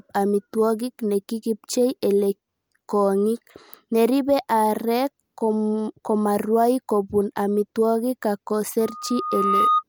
amitwogik nekikipchei ele kong'iik, neribe aareek komarwai kobun amitwogik ak koserchi ele